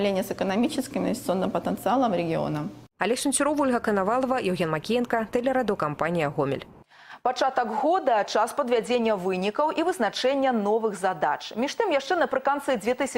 с экономическим и инвестиционным потенциалом региона. Олег Шенчуров, Ольга Коновалова, Евген Макиенко, телерадиокомпания «Гомель». пачатак года час падвядзення вынікаў і вызначэння новых задач між тым яшчэ напрыканцы